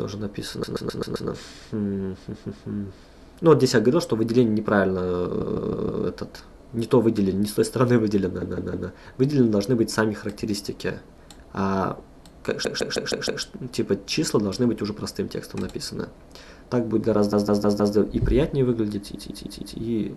тоже написано. Хм, хм, хм, ну, вот здесь я говорил, что выделение неправильно, э, этот, не то выделено, не с той стороны выделено. Выделены должны быть сами характеристики, а как, типа числа должны быть уже простым текстом написаны. Так будет гораздо и приятнее выглядеть, и